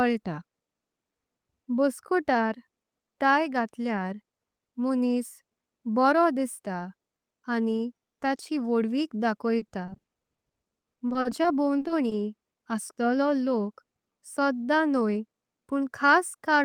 कोल्ता। बोस्कोआतार तिए घाटल्येर मोनीस बरो दिस्ता। आनी ताची व्होडविक ढकोइता म्होझेआ बावथोन्नि। असलो लोक सोडम नहय पण खास